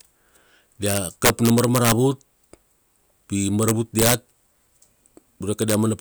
dia kap na marmaravut, pi maravut diat ure kadia mana